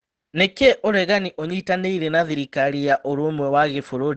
Nĩkĩĩ ũregani ũnyitanĩire na Thirikari ya ũrũmwe wa Gĩbũrũri?